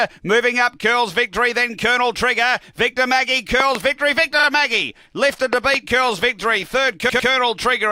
moving up Curls Victory, then Colonel Trigger. Victor Maggie, Curls Victory, Victor Maggie. Lifted to beat Curls Victory. Third, Colonel Trigger,